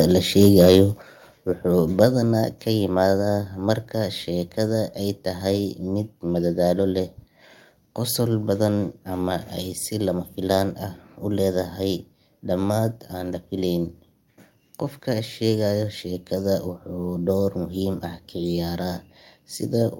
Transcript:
la sheegayo wuxuu badanaa ka yimaadaa marka sheekada ay tahay mid madadaalo leh, qosol badan ama ay si lama filaan ah u leedahay dhamaad aan la filayn. Qofka sheegaya sheekada wuxuu door muhiim ah ka ciyaaraa sida